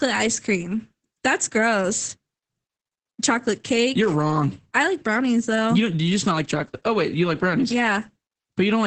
ice cream. That's gross. Chocolate cake. You're wrong. I like brownies though. You you just not like chocolate. Oh wait, you like brownies? Yeah. But you don't like